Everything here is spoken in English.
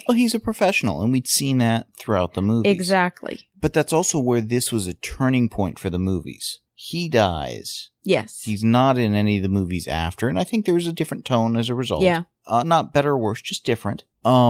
Well, he's a professional, and we'd seen that throughout the movie. Exactly. But that's also where this was a turning point for the movies. He dies. Yes. He's not in any of the movies after, and I think there was a different tone as a result. Yeah. Uh, not better or worse, just different. Um,